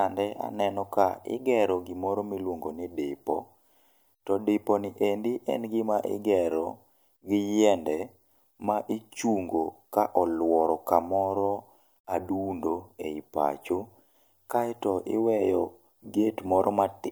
chande aneno ka igero gimoro miluongo ni dipo, ti dipo ni endi en gima igero gi yiende ma ichungo ka oluoro kamoro adundo ei pacho, kae to iweyo gate moro